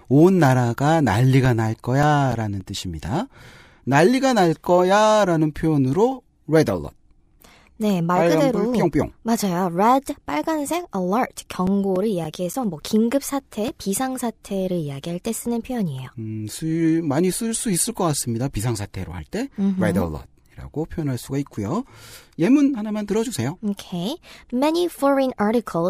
온 나라가 난리가 날 거야 라는 뜻입니다. 난리가 날 거야 라는 표현으로 red alert. 네, 말 그대로 뿅뿅. 맞아요. red 빨간색 alert 경고를 이야기해서 뭐 긴급 사태, 비상 사태를 이야기할 때 쓰는 표현이에요. 음, 쓰, 많이 쓸 수 있을 것 같습니다. 비상 사태로 할때 red alert. 것이라고 표현할 수가 있고요. 예문 하나만 들어주세요. Okay. Many foreign articles